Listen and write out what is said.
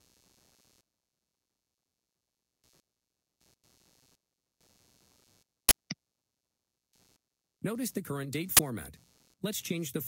Notice the current date format. Let's change the